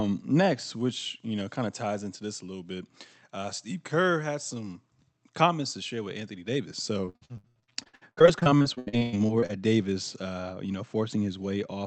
next, which you know, kind of ties into this a little bit. Uh, Steve Kerr had some comments to share with Anthony Davis. So Kerr's comments were aimed more at Davis, uh, you know, forcing his way off